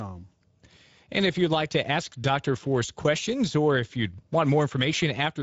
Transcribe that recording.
And if you'd like to ask Dr. Forrest questions or if you want more information after